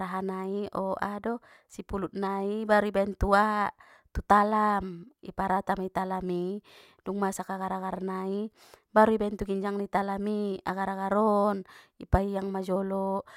araha nai o aha do sipulut nai baru ibaen tu talam i parata ma tu talam i dung masak agar-agar nai baru ibaen tu ginjang ni talam i agar-agar on i paiang ma jolo